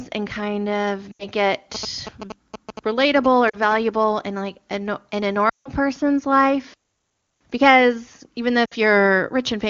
and kind of make it relatable or valuable in like a in a normal person's life because even if you're rich and